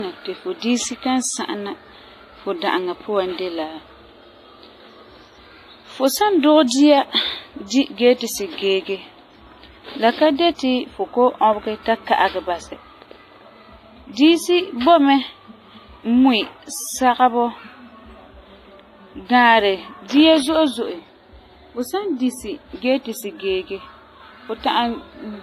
ti fu diisi kan sa'ana fu da'aŋa puan de la: Fu san dugɛ dia di gee ti si geege, la ka de ti fu kɔ'ɔm ɔbegɛ ta ka'ɛ basɛ. Diisi boi mɛ mui, sagebɔ, gaarɛ, dia zo'e zo'e. Fu san di si dee ti si geege, fu ta'am